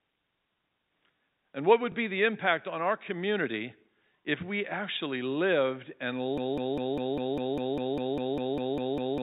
And what would be the impact on our community if we actually lived and the